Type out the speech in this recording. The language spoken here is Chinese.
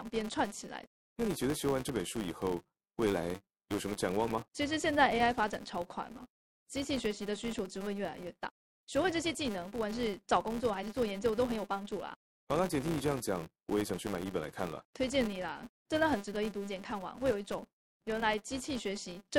边串起来。那你觉得学完这本书以后，未来有什么展望吗？其实现在 AI 发展超快嘛，机器学习的需求只会越来越大。学会这些技能，不管是找工作还是做研究，都很有帮助啦。好啦，简听你这样讲，我也想去买一本来看了。推荐你啦，真的很值得一读。简看完会有一种原来机器学习